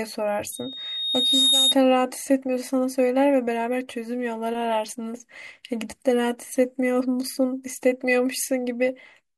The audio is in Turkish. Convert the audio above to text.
sorarsın. O kişi zaten rahat hissetmiyorsa sana söyler ve beraber çözüm yolları ararsınız. Ya gidip de rahat hissetmiyor musun, hissetmiyormuşsun gibi